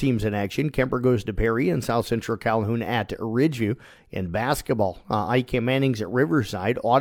teams in action. Kuemper goes to Perry and South Central Calhoun at Ridgeview in basketball. Uh, IKM-Manning's at Riverside. Audubon